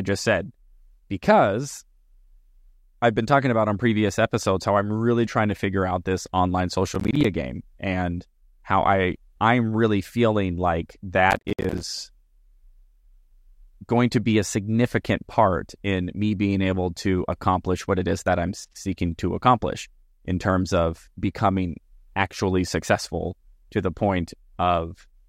just said because I've been talking about on previous episodes how I'm really trying to figure out this online social media game and how I I'm really feeling like that is going to be a significant part in me being able to accomplish what it is that I'm seeking to accomplish in terms of becoming actually successful to the point of